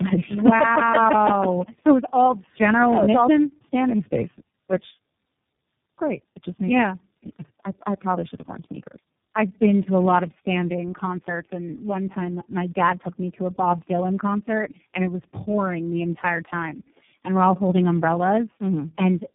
life. wow. So it was all general admission? All standing space, which great. It just means yeah. I, I probably should have worn sneakers. I've been to a lot of standing concerts, and one time my dad took me to a Bob Dylan concert, and it was pouring the entire time. And we're all holding umbrellas. Mm-hmm. And